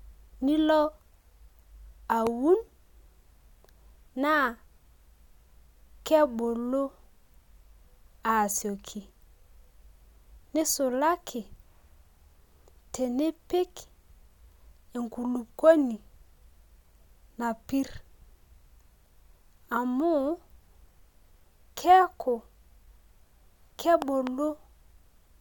nilo aun, naa kebulu aasioki. nisulaki tenipik enkulupuoni napir. amu keeku, kebulu